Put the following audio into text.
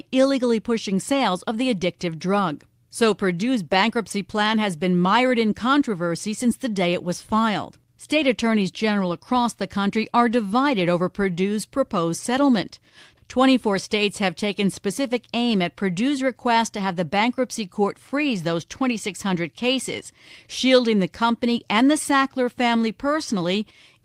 illegally pushing sales of the addictive drug. So Purdue's bankruptcy plan has been mired in controversy since the day it was filed. State attorneys general across the country are divided over Purdue's proposed settlement. 24 states have taken specific aim at Purdue's request to have the bankruptcy court freeze those 2,600 cases, shielding the company and the Sackler family personally,